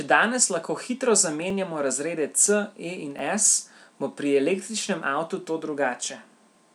Če danes lahko hitro zamenjamo razrede C, E in S, bo pri električnem avtu to drugače.